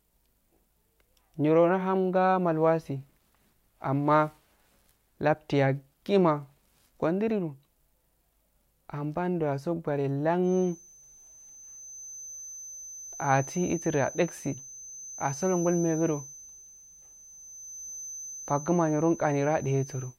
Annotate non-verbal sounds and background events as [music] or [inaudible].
[noise] nironaham gamalwatse amma abte yakgems godiridu ambadu ats bate lahn ata etir du adikse asole bilmegudu fakgumu niron gani no adehe tsado